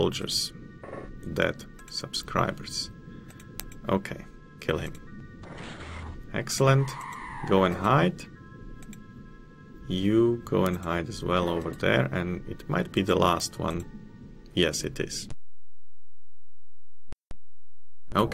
soldiers, dead subscribers. Okay, kill him. Excellent. Go and hide. You go and hide as well over there, and it might be the last one. Yes, it is.